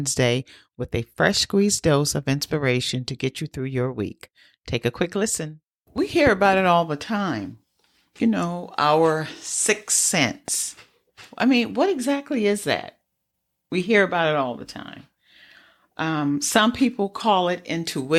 Wednesday with a fresh squeezed dose of inspiration to get you through your week. Take a quick listen. We hear about it all the time. You know, our sixth sense. I mean, what exactly is that? We hear about it all the time. Um, some people call it